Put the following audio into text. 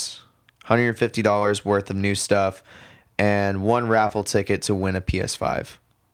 $150 worth of new stuff, and one raffle ticket to win a PS5,